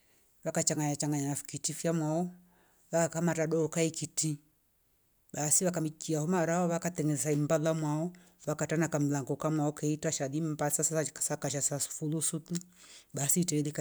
vakachanga changanya na fikitia mo va kamata doka ikiti basi akamikia humara wakatengeza imbala mwao wakata na kamlango kamwa uko ita shadi mbasa saaja kashaka sasufulusutu basi teli